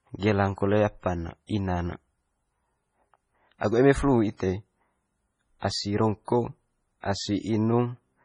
Gelang kole apa'n ne ina ne, agu eme flu ite asi rongko, asi inung,